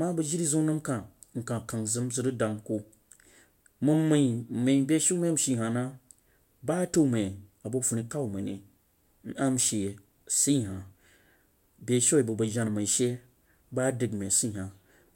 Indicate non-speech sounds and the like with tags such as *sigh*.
ma bang jrirzeum nan kah nka kang zang rig dang ku mang mai mai bei shu mai nshe she na *unintelligible* taw mai a keh fini kaw mai ri ba nsha sag hah beshu a yeh bu bang janai mai she dang mai sad hah